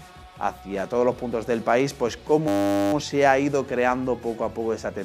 hacia todos los puntos del país, pues cómo se ha ido creando poco a poco esa